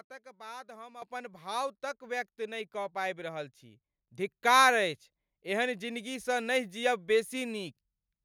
बाद हम अपन भाव तक व्यक्त नहि कऽ पाबि रहल छी। धिक्कार अछि, एहन जिनगीसँ नहि जीयब बेसी नीक।